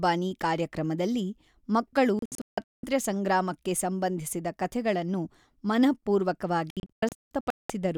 ಜುಬಾನಿ ಕಾರ್ಯಕ್ರಮದಲ್ಲಿ ಮಕ್ಕಳು ಸ್ವಾತಂತ್ರ್ಯ ಸಂಗ್ರಾಮಕ್ಕೆ ಸಂಬಂಧಿಸಿದ ಕಥೆಗಳನ್ನು ಮನಃಪೂರ್ವಕವಾಗಿ ಪ್ರಸ್ತುತಪಡಿಸಿದರು.